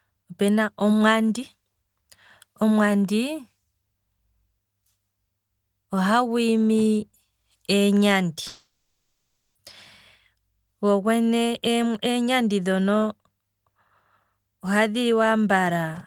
opena omwandi, omwandi oha gwiimi eenyandi, dho dhene eenyandi dhono ohadhi liwa ambala